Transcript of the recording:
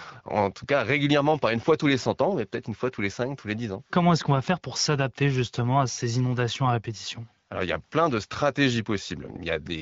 en tout cas régulièrement, pas une fois tous les 100 ans, mais peut-être une fois tous les 5, tous les 10 ans. Comment est-ce qu'on va faire pour s'adapter justement à ces inondations à répétition alors il y a plein de stratégies possibles. Il y a des